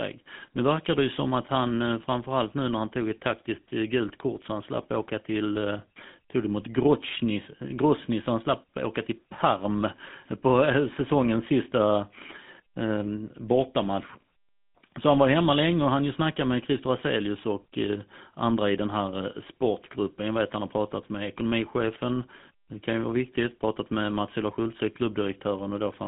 väg. Nu verkar det ju som att han, eh, framförallt nu när han tog ett taktiskt eh, gult kort så han slapp åka till, eh, tog det mot Grozny, Grozny så han slapp åka till Parm på säsongens sista um, bortamatch. Så han var hemma länge och han ju snacka med Christer Aselius och eh, andra i den här eh, sportgruppen. Jag vet han har pratat med ekonomichefen, det kan ju vara viktigt, pratat med Mats-Ola Schultze, klubbdirektören och då